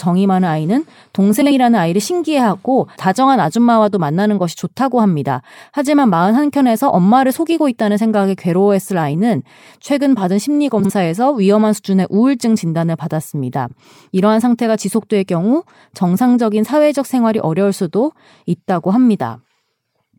정이 많은 아이는 동생이라는 아이를 신기해하고 다정한 아줌마와도 만나는 것이 좋다고 합니다. 하지만 마흔 한켠에서 엄마를 속이고 있다는 생각에 괴로워했을 아이는 최근 받은 심리 검사에서 위험한 수준의 우울증 진단을 받았습니다. 이러한 상태가 지속될 경우 정상적인 사회적 생활이 어려울 수도 있다고 합니다.